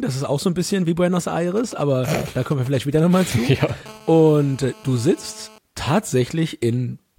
das ist auch so ein bisschen wie Buenos Aires, aber da kommen wir vielleicht wieder nochmal zu. Ja. Und äh, du sitzt tatsächlich in